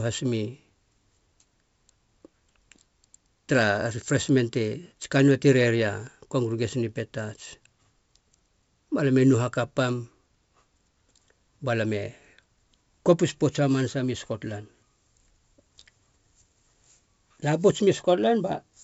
has mi tara tsi kann nou ti reri a kongrigation i petats. Ba lam e nou hakapam, balam e kopis pouts hamanasa muma i scotlan. La pouts muma i scotlan ba